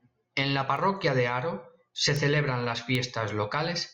En la parroquia de Aro se celebran las fiestas locales